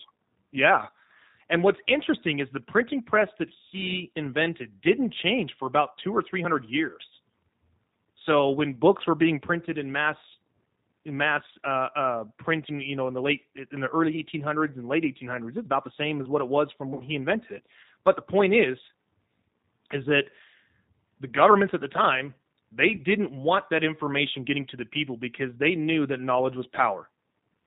Yeah. And what's interesting is the printing press that he invented didn't change for about two or three hundred years. So when books were being printed in mass mass uh, uh, printing, you know, in the late in the early 1800s and late 1800s, it's about the same as what it was from he invented it. But the point is, is that the governments at the time they didn't want that information getting to the people because they knew that knowledge was power.